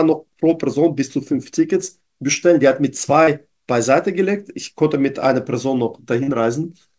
noch pro Person bis zu fünf Tickets bestellen. Die hat mit zwei beiseite gelegt. Ich konnte mit einer Person noch dahin reisen.